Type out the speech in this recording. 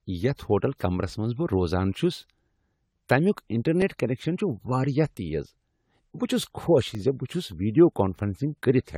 یتھ ہوٹل کمرس منٛز بہٕ روزان چُھس تَمِیُک انٹرنٮ۪ٹ کنیکشن چھ واریاہ تیز۔ بہٕ چُھس خوش ز بہٕ چُھس ویڈیو کانفرنسنگ کٔرتھ